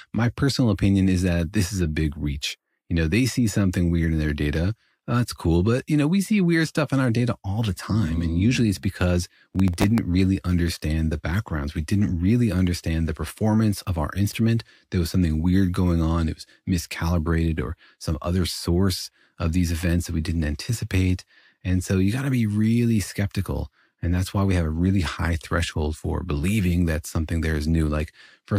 my personal opinion is that this is a big reach. You know, they see something weird in their data Oh, that's cool. But, you know, we see weird stuff in our data all the time. And usually it's because we didn't really understand the backgrounds. We didn't really understand the performance of our instrument. There was something weird going on. It was miscalibrated or some other source of these events that we didn't anticipate. And so you got to be really skeptical and that's why we have a really high threshold for believing that something there is new. Like, first